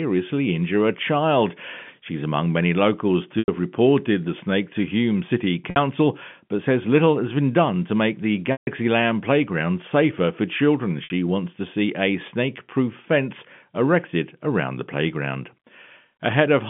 seriously injure a child. She's among many locals to have reported the snake to Hume City Council, but says little has been done to make the Galaxyland playground safer for children. She wants to see a snake proof fence erected around the playground. Ahead of